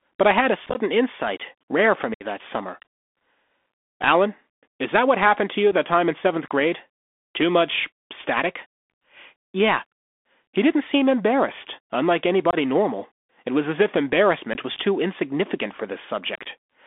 But I had a sudden insight, rare for me that summer. Alan, is that what happened to you that time in seventh grade? Too much static? Yeah. He didn't seem embarrassed, unlike anybody normal. It was as if embarrassment was too insignificant for this subject.